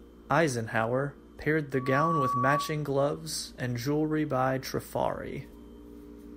Eisenhower paired the gown with matching gloves, and jewelry by Trifari.